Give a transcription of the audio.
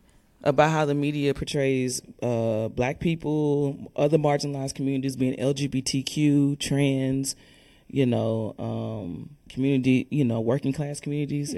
about how the media portrays uh, black people, other marginalized communities, being LGBTQ, trans, you know, um, community, you know, working class communities, mm-hmm.